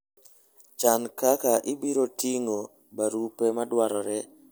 Chan kaka ibiro ting'o barupe madwarore